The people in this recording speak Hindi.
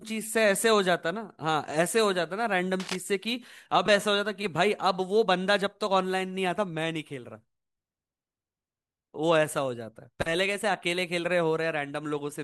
चीज से ऐसे हो जाता ना हाँ ऐसे हो जाता ना रैंडम चीज से कि अब ऐसा हो जाता कि भाई अब वो बंदा जब तक ऑनलाइन नहीं आता मैं नहीं खेल रहा वो ऐसा हो जाता है पहले कैसे अकेले खेल रहे हो रहे रैंडम लोगों से